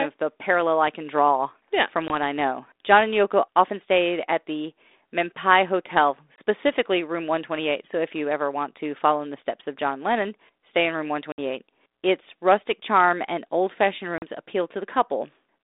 okay. of the parallel I can draw yeah. from what I know. John and Yoko often stayed at the Mampei Hotel, specifically room 128. So if you ever want to follow in the steps of John Lennon, stay in room 128. Its rustic charm and old-fashioned rooms appeal to the couple.